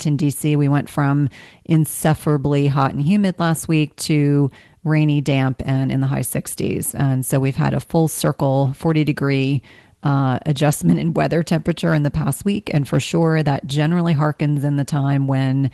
D.C., we went from insufferably hot and humid last week to rainy, damp, and in the high 60s. And so we've had a full circle 40 degree uh, adjustment in weather temperature in the past week. And for sure, that generally harkens in the time when